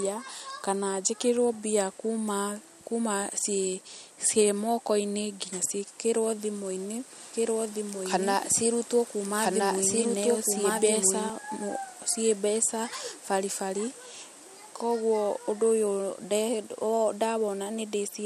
mbia kana njikĩrĩrwo mbia kuma kuma ciĩ ciĩ moko-inĩ nginya ciĩkĩrwo thimũ-inĩ, kana cirutwo kuma thimũ-inĩ neyo ciĩ mbeca ciĩ mbeca baribari. Koguo ũndu ũyũ ndawona nĩ ndĩciragia